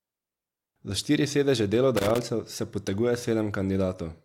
Za štiri sedeže delodajalcev se poteguje sedem kandidatov.